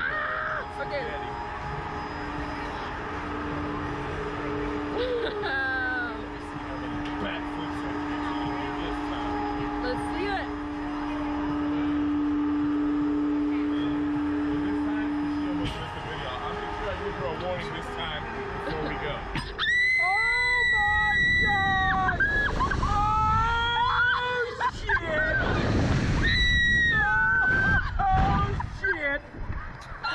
Ah! Spaghetti.